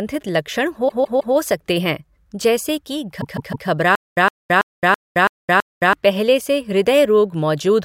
लक्षण हो सकते हैं, जैसे कि घबराहट, पहले से हृदय रोग मौजूद